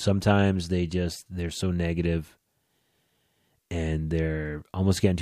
sometimes they just, they're so negative and they're almost getting